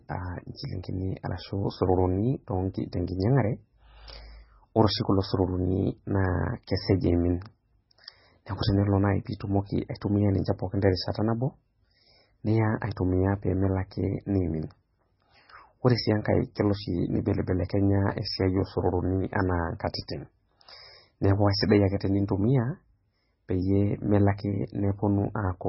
inchilingini arashu isororoni tenkinyang'gare, ore oshi kulo sororoni keseja eimin, ore naaji tenelo nitumoki aitumia ninche peeikin terishata nabo, niyaa aitumia ninye pee melaki eimin. Ore sii enkai ,elo neibelebelekenya esiai o sororoni anaa katitin, neaku ai sidai ake tenintumiyaa, peyie melaki mepuonu aaku